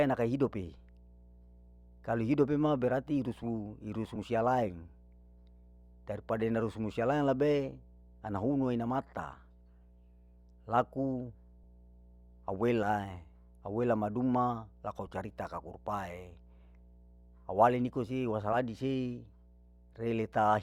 nakau hidope, kalu hidope ma berarti idusu, irusu musia laeng daripada inusu musia laeng labe ana hunu ina mata laku au welae, au wela maduma laku carita kaku rupae, awale nikosi wasaladisi releta